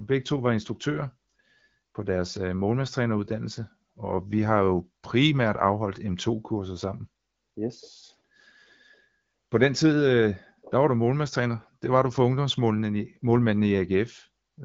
vi begge to var instruktører på deres øh, målmandstræneruddannelse, og vi har jo primært afholdt M2-kurser sammen. Yes. På den tid, øh, der var du målmandstræner. Det var du for ungdomsmålmanden i, målmændene i AGF.